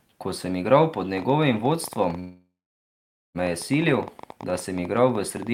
Ko sem igral pod njegovim vodstvom, me je silil, da sem igral v sredini igrišča, čeprav